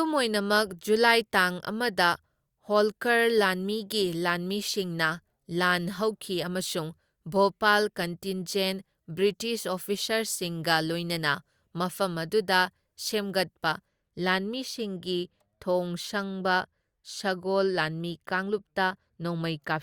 ꯑꯣꯏꯅꯃꯛ, ꯖꯨꯂꯥꯏ ꯇꯥꯡ ꯑꯃꯗ ꯍꯣꯜꯀꯔ ꯂꯥꯟꯃꯤꯒꯤ ꯂꯥꯟꯃꯤꯁꯤꯡꯅ ꯂꯥꯟ ꯍꯧꯈꯤ ꯑꯃꯁꯨꯡ ꯚꯣꯄꯥꯜ ꯀꯟꯇꯤꯟꯖꯦꯟꯠ ꯕ꯭ꯔꯤꯇꯤꯁ ꯑꯣꯐꯤꯁꯥꯔꯁꯤꯡꯒ ꯂꯣꯏꯅꯅ ꯃꯐꯝ ꯑꯗꯨꯗ ꯁꯦꯃꯒꯠꯄ ꯂꯥꯟꯃꯤꯁꯤꯡꯒꯤ ꯊꯣꯡ ꯁꯪꯕ ꯁꯒꯣꯜ ꯂꯥꯟꯃꯤ ꯀꯥꯡꯂꯨꯞꯇ ꯅꯣꯡꯃꯩ